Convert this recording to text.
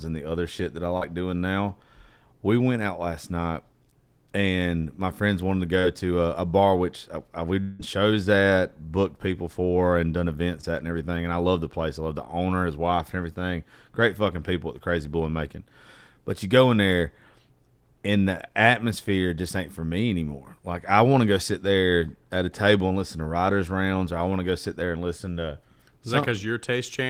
and the other shit that I like doing now. We went out last night, and my friends wanted to go to a, a bar which I, uh, I, uh, we've shows at, booked people for, and done events at, and everything. And I love the place. I love the owner, his wife, and everything. Great fucking people at the Crazy Bull and Macon. But you go in there, and the atmosphere just ain't for me anymore. Like I want to go sit there at a table and listen to writers rounds, or I want to go sit there and listen to is that because your taste